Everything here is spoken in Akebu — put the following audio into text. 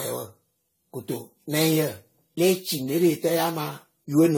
wǝ. Kɨto nɛŋyǝ lée ci ne retǝyǝ amaa ne yǝwe no